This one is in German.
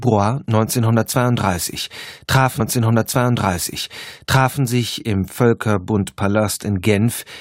Februar 1932 trafen sich im Völkerbundpalast in Genf